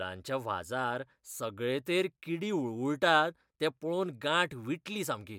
फुलांच्या व्हाजार सगळेतेर किडी हुळहूळटात तें पळोवन गांठ विटली सामकी.